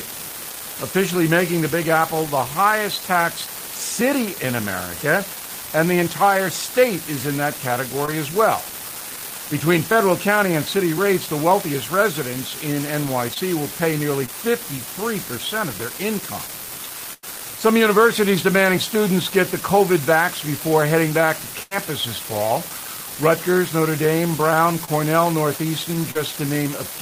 officially making the Big Apple the highest taxed city in America and the entire state is in that category as well. Between federal, county, and city rates, the wealthiest residents in NYC will pay nearly 53% of their income. Some universities demanding students get the COVID vax before heading back to campus this fall. Rutgers, Notre Dame, Brown, Cornell, Northeastern, just to name a